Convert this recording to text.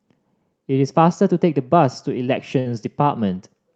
it is faster to take the bus to Elections Department